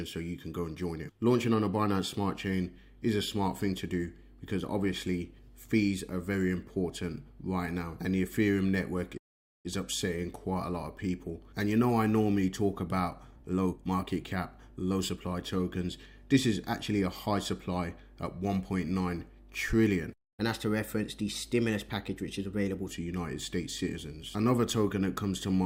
so you can go and join it. Launching on a Binance Smart Chain, is a smart thing to do because obviously fees are very important right now and the Ethereum network is upsetting quite a lot of people. And you know I normally talk about low market cap, low supply tokens. This is actually a high supply at 1.9 trillion and that's to reference the stimulus package which is available to United States citizens. Another token that comes to mind